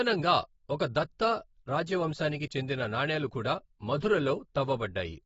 అదనంగా, ఒక దత్తా రాజవంశానికి చెందిన నాణేలు కూడా మధురలో తవ్వబడ్డాయి.